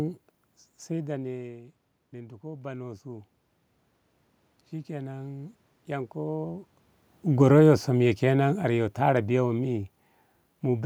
sai da ni diko banonsu shikenan yanko goro yo som ye kenan are yo tare biya wom e mu